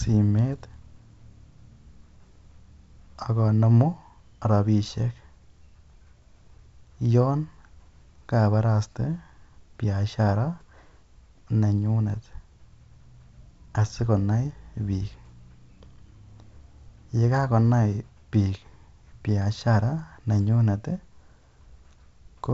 simoit ak onemu rabishek yoon kabaraste biashara nenyunet asikonai biik, yekakonai biik biashara nenyunet